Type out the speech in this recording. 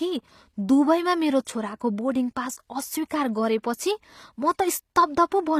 दुबईमा मेरो छोराको boarding pass अस्वीकार गरिएपछि म त स्तब्ध पो